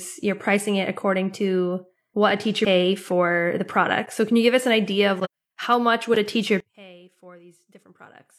you're pricing it according to what a teacher pay for the product. So can you give us an idea of how much would a teacher pay for these different products?